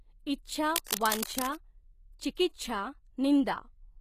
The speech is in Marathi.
इछ्या वांछ्या चिकिछ्या निंदा।